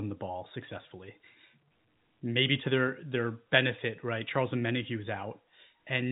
the ball successfully. Maybe to their their benefit, right? Charles and is out, and